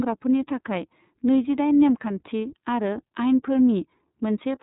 उनसंग्राफोरनि थाखाय नैजि दाइन नेमखान्थि आरो आइनफोरनि मोनसे